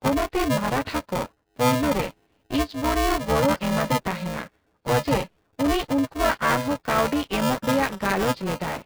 ᱚᱱᱟᱛᱮ ᱢᱟᱨᱟᱴᱷᱟ ᱠᱚ ᱯᱟᱹᱭᱞᱟᱹᱨᱮ ᱤᱥᱵᱚᱨᱤᱭ ᱜᱚᱲᱚ ᱮᱢᱟᱫᱮ ᱛᱟᱦᱮᱸᱱᱟ, ᱚᱡᱮ ᱩᱱᱤ ᱩᱱᱠᱩᱭᱟᱜ ᱟᱨᱦᱚᱸ ᱠᱟᱹᱣᱰᱤ ᱮᱢᱚᱜ ᱨᱮᱭᱟᱜ ᱜᱟᱞᱚᱪ ᱞᱮᱫᱟᱭ᱾